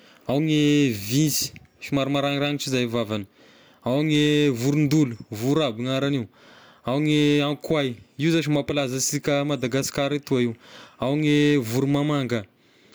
ao gne vinsy somary maraniranitry zay vavany, ao gne vorondolo voro aby ny agnarany io, ao gne ankoay io zashy mampalaza ansika Madagasikara atoa io, ao gne voromamanga,